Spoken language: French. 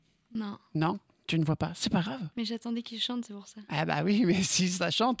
Non. Non Tu ne vois pas C'est pas grave. Mais j'attendais qu'ils chantent, c'est pour ça. Ah bah oui, mais si ça chante,